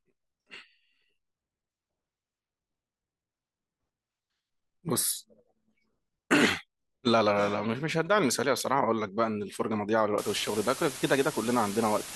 بص لا لا لا لا، مش مش هدعي المثاليه الصراحه اقول لك بقى ان الفرجه مضيعه للوقت والشغل ده كده كده كده كلنا عندنا وقت